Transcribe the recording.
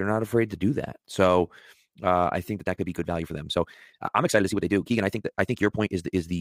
they're not afraid to do that. So uh, I think that that could be good value for them. So I'm excited to see what they do, Keagan. I think that I think your point is the is the